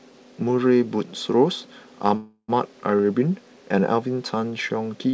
Murray Buttrose Ahmad Ibrahim and Alvin Tan Cheong Kheng